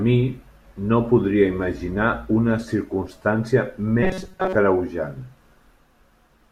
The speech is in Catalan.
mi, no podria imaginar una circumstància més agreujant.